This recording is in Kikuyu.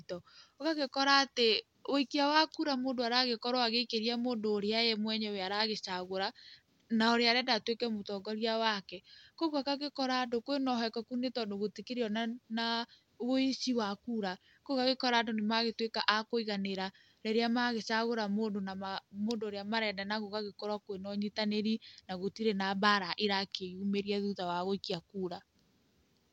Ũgagĩkora atĩ ũikia wa kura mũndũ aragĩkorwo o agĩikĩria mũndũ ũrĩa ye mwenyewe aragĩcagũra na ũrĩa arenda atuĩke mũtongoria wake. Kwoguo agagĩkora andũ kwĩna uhokeku nĩ tondũ gũtikĩrĩ ona ũici wa kura. Koguo ũgagĩkora andũ nĩ magĩtuĩka a kũiganĩra rĩrĩa magĩcagũra mũndũ ũrĩa marenda na gũgagĩkorwo kwĩna ũnyitanĩri, na gũtirĩ na mbara ĩrakĩyumĩria thutha wa gũikia kura.